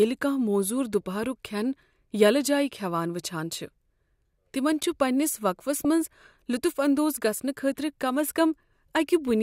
ییٚلہ کھاہ موزور دُپہرُک کھین یلہٕ جایِہ کھیوان وچھان چھِ۔ تِمن چُھ پننِس وقفس منٛز لطف اندوز گژھنہٕ خٲطرٕ کم از کم اَکِہ